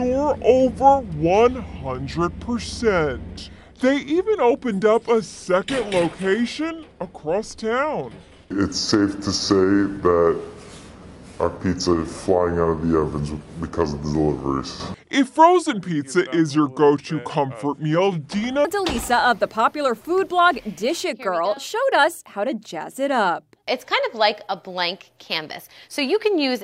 soar over 100%. They even opened up a second location across town. It's safe to say that our pizza flying out of the ovens because of the deliveries. If frozen pizza is your go-to comfort meal, Dina Delisa of the popular food blog Dish It Girl showed us how to jazz it up. It's kind of like a blank canvas. So you can use